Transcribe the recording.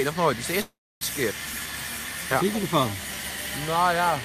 nog nooit. Het is de eerste keer. Ja. Vind je ervan? Nou ja,